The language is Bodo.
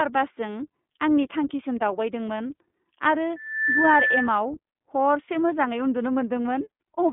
बासजों आंनि थांखिसिम दावबायदोंमोन आरो गुवार एमाव हरसे मोजाङै उन्दुनो मोनदोंमोन,